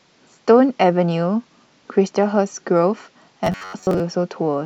Stone Avenue Chiselhurst Grove and Fort Siloso Tours